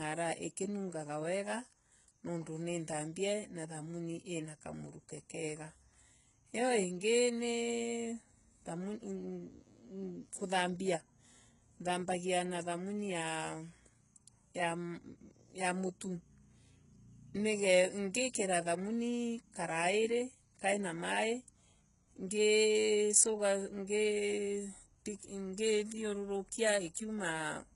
ikinungaga wega. Niundu nithambie na thamuni ina kamuruke kega. Iyo inai nkuthambia. Thambagia na thamuni ya mutu. nigetha ngikira thamuni kirairi kina mai ngi- ngii ngithiurukia ikinauma